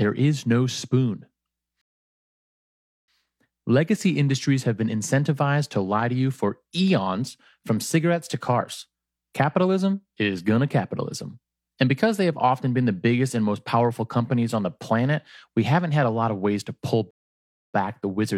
there is no spoon. Legacy industries have been incentivized to lie to you for eons, from cigarettes to cars. Capitalism is gonna capitalism. And because they have often been the biggest and most powerful companies on the planet, we haven't had a lot of ways to pull back the wizard's